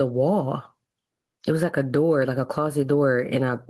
wall. It was like a door, like a closet door, and I